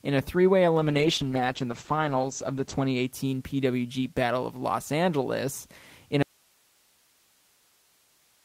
in a three way elimination match in the finals of the 2018 PWG Battle of Los Angeles, in a